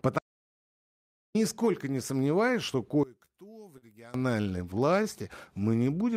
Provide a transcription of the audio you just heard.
Потому нисколько не сомневаюсь, что кое-кто в региональной власти, мы не будем